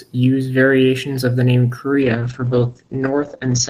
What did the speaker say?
use variations of the name "Korea" for both North and